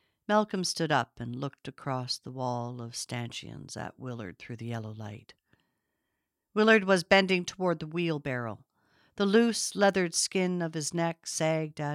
Malcolm stood up and looked across the wall of stanchions at Willard through the yellow light. Willard was bending toward the wheelbarrow. The loose, leathered skin of his neck sagged at